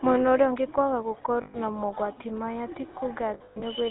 Mwena ũrĩa ũngĩ, kwaga gũkorwo na mogwati maya ti kuga atĩ nĩugwĩthema